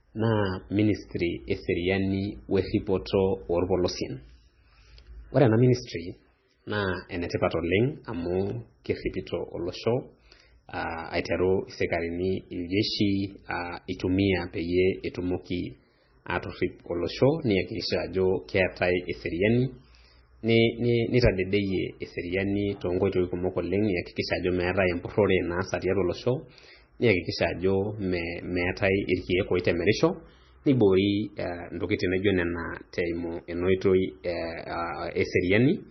naa ministry eseriani eripoto oorpolosien, ore ena ministry naa enetipat oleng amu keripito olosho, aiteru isikarini, iljeshi itumia peyie etumoki aatirip olosho, neyakikisha ajo keetae eseriani, nitadedeyie eseriani too nkoitoi kumok oleng eyakikisha ajo meetae empurore naasa tiatua olosho. niakikisha ajo meetae irkeek oitemerisho, niboori intokitin naaijo nena eimu ena oitoi eseriani